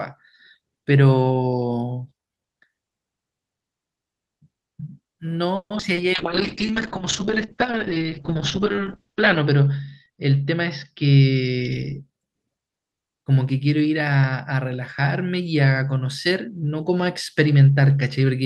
pero No, si allá igual el clima es como súper estable, es como súper plano, pero el tema es que como que quiero ir a, a relajarme y a conocer, no como a experimentar, ¿cachai? Porque